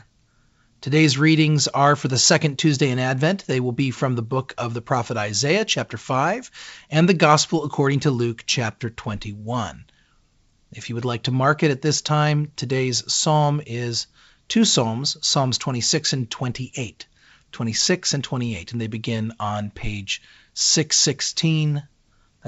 Today's readings are for the second Tuesday in Advent. They will be from the book of the prophet Isaiah, chapter 5, and the Gospel according to Luke, chapter 21. If you would like to mark it at this time, today's psalm is two psalms, Psalms 26 and 28. 26 and 28, and they begin on page 616.